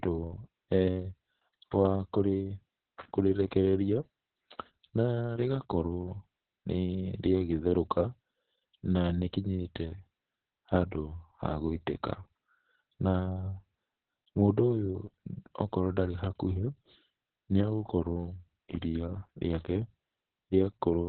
e wa kũrĩrekereria na rĩgakorwo nĩrĩagĩtherũka, na nĩkinyĩte handũ ha gũitĩka. Na, mũndũ ũyũ okorwo ndarĩ hakuhĩ, nĩagũkorwo iria riake rĩakorwo